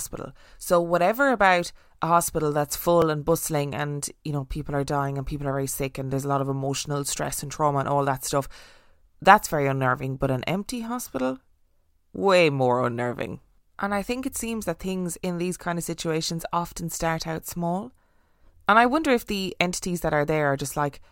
hospital. So, whatever about a hospital that's full and bustling and, you know, people are dying and people are very sick and there's a lot of emotional stress and trauma and all that stuff, that's very unnerving, but an empty hospital? Way more unnerving. And I think it seems that things in these kind of situations often start out small. And I wonder if the entities that are there are just like